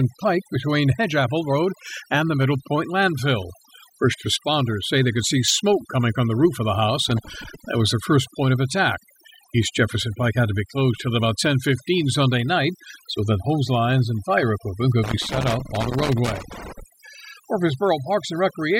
Pike between Hedgeapple Road and the Middle Point landfill. First responders say they could see smoke coming from the roof of the house, and that was the first point of attack. East Jefferson Pike had to be closed till about 10:15 Sunday night so that hose lines and fire equipment could be set up on the roadway. Murfreesboro Parks and Recreation